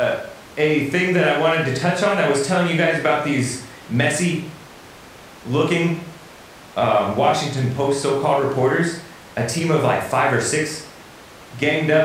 a thing that I wanted to touch on. I was telling you guys about these messy looking um, Washington Post so-called reporters, a team of like 5 or 6 ganged up